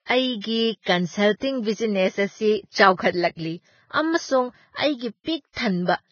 ꯑꯩꯒꯤ consulting business ꯑꯁꯤ ꯆꯥꯎꯈꯠꯂꯛꯂꯤ, ꯑꯃꯁꯨꯡ ꯑꯩꯒꯤ ꯄꯤꯛ ꯊꯟꯕ